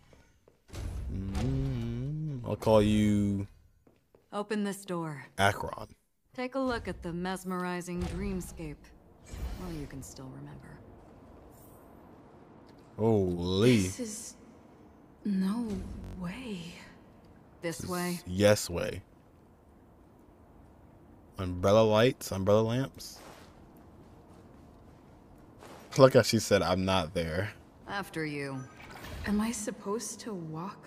I'll call you. Open this door. Acheron. Take a look at the mesmerizing dreamscape. Well, you can still remember. Holy. This is. No way. This, this way? Yes way. Umbrella lights, umbrella lamps. Look how she said, I'm not there. After you. Am I supposed to walk